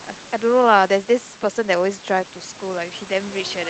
I I don't know lah there is this person that always drive to school like he damn rich like